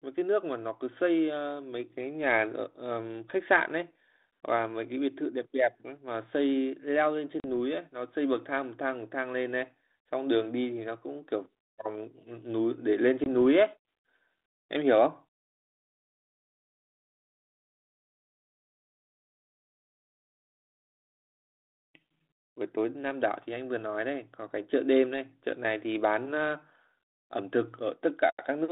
mấy cái nước mà nó cứ xây ờ, mấy cái nhà ở, ờm, khách sạn ấy và mấy cái biệt thự đẹp đẹp ấy, mà xây leo lên trên núi ấy nó xây bậc thang bậc thang bậc thang lên này xong đường đi thì nó cũng kiểu vòng núi để lên trên núi ấy Em hiểu không? Buổi tối Nam đảo thì anh vừa nói đây, có cái chợ đêm đây, chợ này thì bán ờ, ẩm thực ở tất cả các nước,